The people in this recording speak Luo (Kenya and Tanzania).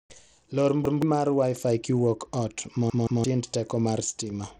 Lor mbui mar wifi kiwuok ot mond watind teko mar sitima.